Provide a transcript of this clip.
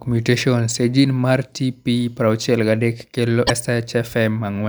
(mutations) e gene mar TP63 kelo SHFM4.